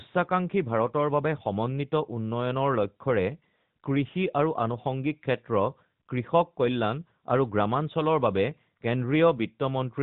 উচ্চাকাঙ্খী ভাৰতৰ বাবে সমন্বিত উন্নয়নৰ লক্ষ্যৰে কৃষি আৰু আনুষঙ্গিক ক্ষেত্ৰ, কৃষক কল্যাণ আৰু গ্ৰামাঞ্চলৰ বাবে কেন্দ্ৰীয় বিত্তমন্ত্ৰীৰ